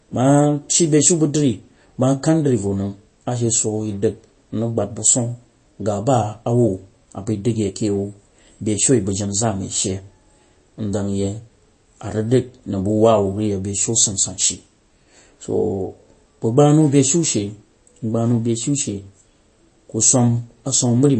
ma knn dri yaw bau a she so a yeh dang nriggban bang son ga ba a wuh a bai dang keh you beshu a yeh bang jana zaa mai she dau yeh a rig ding nang bu waa wah rig yak beshu asa san she bang gbanha nau yaugha beshu sheku sam asam maru